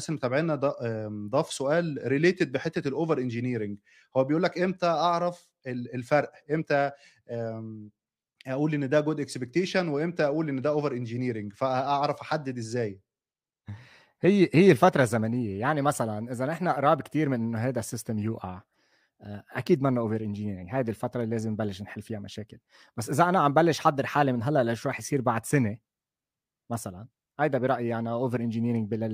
اللي متابعينا ضاف سؤال ريليتد بحته الاوفر انجينيرنج هو بيقول لك امتى اعرف الفرق امتى اقول ان ده جود اكسبكتيشن وامتى اقول ان ده اوفر انجينيرنج فاعرف احدد ازاي هي هي الفتره الزمنيه يعني مثلا اذا نحن قراب كثير من انه هذا السيستم يوقع آه، اكيد منه اوفر انجينيرنج هذه الفتره اللي لازم نبلش نحل فيها مشاكل بس اذا انا عم بلش حضر حالي من هلا لشو رح يصير بعد سنه مثلا هيدا برايي انا اوفر انجينيرنج